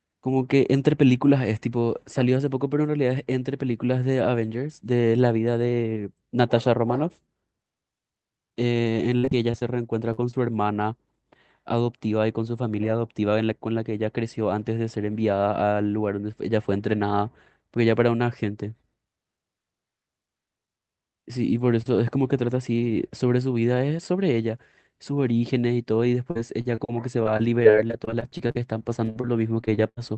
como que entre películas es tipo, salió hace poco, pero en realidad es entre películas de Avengers, de la vida de Natasha Romanoff, eh, en la que ella se reencuentra con su hermana. adoptiva y con su familia adoptiva en la, con la que ella creció antes de ser enviada al lugar donde fue- ella fue entrenada, porque ella era una agente. Sí, y por eso es como que trata así sobre su vida, es sobre ella, sus orígenes y todo, y después ella como que se va a liberarle a todas las chicas que están pasando por lo mismo que ella pasó.